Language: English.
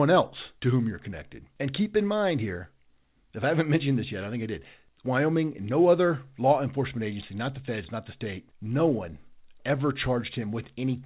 else to whom you're connected. And keep in mind here, if I haven't mentioned this yet, I think I did. Wyoming, no other law enforcement agency, not the feds, not the state, no one ever charged him with anything.